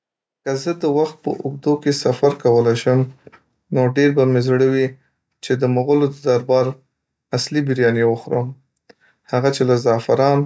که زه د وخت په اوږدو کې سفر کولی شم، نو ډېر به مې زړه وي چې د مغلو د دربار اصلي بُرياني وخورم، هغه چې له زعفران،